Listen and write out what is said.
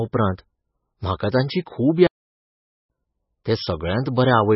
उपरांत म्हाका तांची खूब याद ते सगळ्यांत बरे आवय